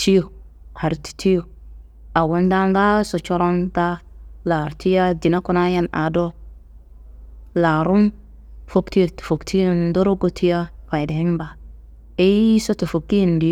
harditiyo awonda ngaaso corondaa lartiya dina kunayan aa do, laarun foktiyo tofoktiyo ndoro gottiya fayideyin baa eyiso tofoktiyon